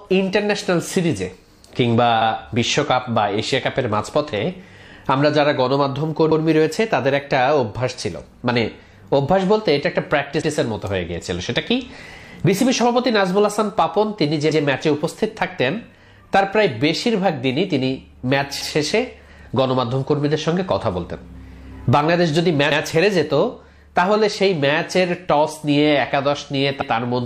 international সিরিজে কিংবা বিশ্বকাপ বা এশিয়া কাপের মাঝপথে আমরা যারা গণমাধ্যম কর্মী রয়েছে তাদের একটা অভ্যাস ছিল মানে অভ্যাস বলতে এটা একটা প্র্যাকটিসের মতো হয়ে গিয়েছিল সেটা কি বিসিবি সভাপতি নাজমুল হাসান পাপন তিনি যে ম্যাচে উপস্থিত থাকতেন তার প্রায় বেশিরভাগ দিনই তিনি ম্যাচ শেষে গণমাধ্যম কর্মীদের সঙ্গে কথা বলতেন বাংলাদেশ যদি ম্যাচ হেরে যেত তাহলে সেই ম্যাচের টস নিয়ে একাদশ নিয়ে তার